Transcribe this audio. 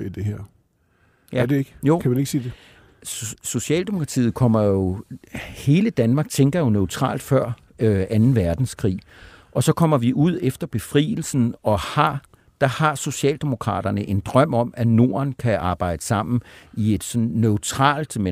det her. Ja. Er det ikke? Jo. Kan man ikke sige det? Socialdemokratiet kommer jo... Hele Danmark tænker jo neutralt før øh, 2. verdenskrig. Og så kommer vi ud efter befrielsen og har der har Socialdemokraterne en drøm om, at Norden kan arbejde sammen i et sådan neutralt, men